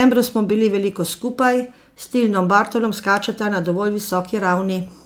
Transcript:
smo bili veliko skupaj, s Tilnom Bartolom skačeta na dovolj visoki ravni.